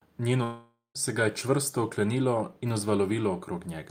Njeno se ga je čvrsto oklenilo in vzvalovilo okrog njega.